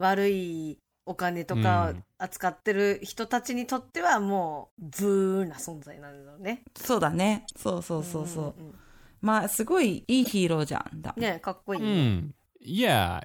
悪いお金とか扱ってる人たちにとってはもうブーな存在なんだろうね。そうだね。そうそうそうそう。うんうん、まあすごいいいヒーローじゃんだ。ねかっこいい、いうん Yeah,